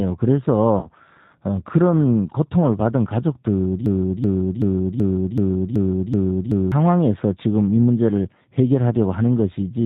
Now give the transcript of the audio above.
그래서 어, 그런 고통을 받은 가족들이 상황에서 지금 이 문제를 해결하려고 하는 것이지